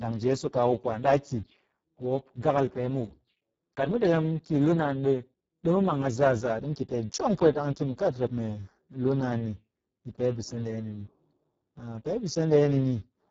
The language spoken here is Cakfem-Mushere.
ndang jeesu kaaku kwaan ɗaa ki. Ɓe mop gakal pee muw. Kat mu ɗekem ki lunaan ɓe dimu mang a zaazaa ɗimu ki pee jong pwet ɗang mu ki mu kat rep mee lunaan ni yi pee bise ndeeni ni. Pee bise ndeeni ni,